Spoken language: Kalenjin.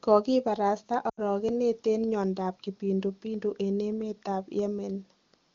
Kogibarasta orogeneet en miondoab kipindupindu en emet ab Yemeni.